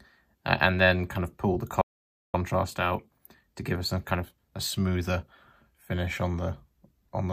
and then kind of pull the contrast out to give us a kind of a smoother finish on the on the